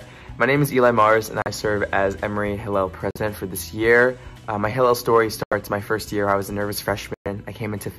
My name is Eli Mars, and I serve as Emory Hillel president for this year. Uh, my Hillel story starts my first year. I was a nervous freshman. I came into